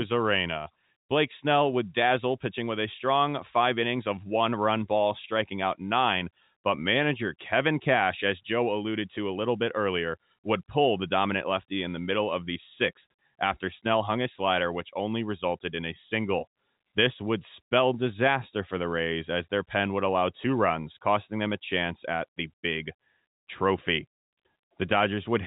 Arozarena. Blake Snell would dazzle, pitching with a strong five innings of one run ball, striking out nine. But manager Kevin Cash, as Joe alluded to a little bit earlier, would pull the dominant lefty in the middle of the sixth after Snell hung a slider, which only resulted in a single. This would spell disaster for the Rays as their pen would allow two runs, costing them a chance at the big trophy. The Dodgers would